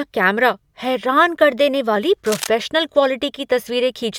camera हैरान कर देने वाली प्रोफेशनल क्वालिटी की तस्वीरें खींचता